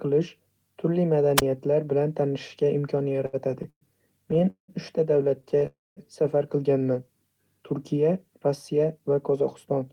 qilish turli madaniyatlar bilan tanishishga imkon yaratadi. Men uchta davlatga safar qilganman: Turkiya, Rossiya va Qozog‘iston.